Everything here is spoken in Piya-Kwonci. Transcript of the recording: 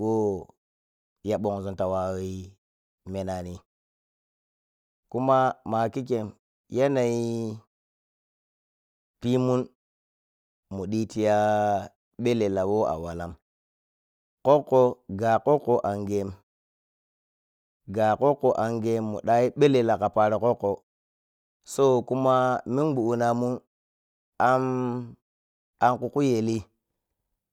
who banzun dawawu mwnani kuma ma kikkkem yanayi pinum mudi tiya belela who a walan koko, ga kokko angein ga kokko angein muɗayi belela kapari kako so kuma minguddinamun amm amkhu khuyeli.